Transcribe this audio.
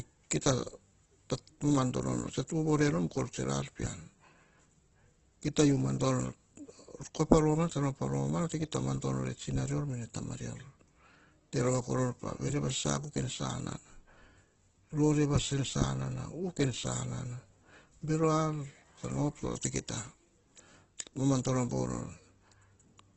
kia ta mandono tsa vovore nom, ka tsue, ar pean. Kia ta yiu mandono na. Kua pa romana, tsa op pa romana kia ta manndono tsina rior, tama rior, te rova kora no pa vere va sasa akuk. En sanana, bero ar tsan op, tso kia ta ma madono bau nor.